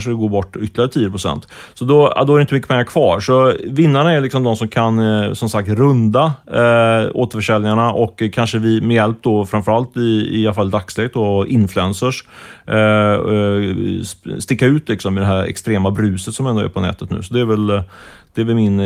det går bort ytterligare 10 Så då, ja, då är det inte mycket pengar kvar. Så vinnarna är liksom de som kan eh, som sagt runda eh, återförsäljningarna och kanske vi med hjälp då framförallt i, i alla fall dagsläget och influencers eh, eh sticka ut liksom i det här extrema bruset som ändå är på nätet nu. Så det är väl eh, det är väl min